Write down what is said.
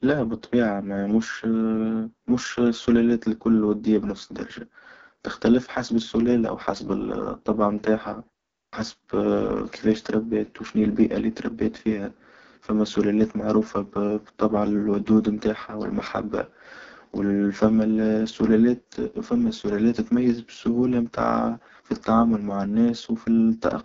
لا بالطبيعة مش مش السلالات الكل ودية بنفس الدرجة، تختلف حسب السلالة وحسب الطابع متاعها وحسب كفاش تربت وشني البيئة اللي تربيت فيها، فما سلالات معروفة بالطابع الودود متاعها والمحبة، وفما السلالات وفما سلالات تتميز بالسهولة متاع التعامل مع الناس وفي التأقلم.